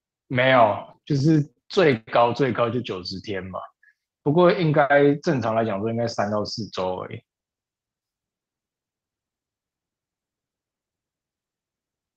没有，就是最高最高就九十天嘛，不过应该正常来讲说应该三到四周而已，